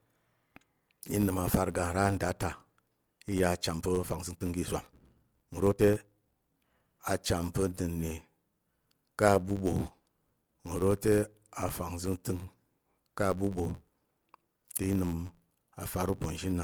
i nəm afar ga nra nda ta i yà acham pa̱ fangzəngtəng gi izwam. Nro te acham pa̱ na̱nne ka aɓuɓo. Nro te afangzəngtəng ka aɓuɓo te i nəm afar ûponzhinan